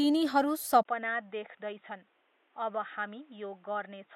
तिनीहरू सपना देख्दै छन् अब हामी यो गर्नेछौँ।